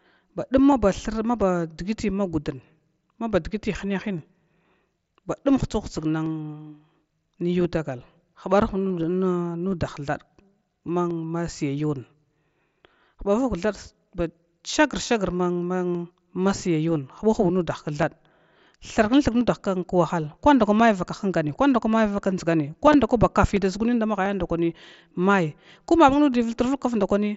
Badum aba thur mabadigiti maguda maba digiti hiyaha hutduhutsg yu dagal hubaru hu ba nuda h kthada masi ya yun, hubaru hubug kthad ba shagr shagr mubaru hubug nudah kthad kwana may vaka hungani kwana kwan dakwa may vakak dzligani kwan bakafa ʒgunin dama hayan kuma mung wavultur vulga kaf ndakwanin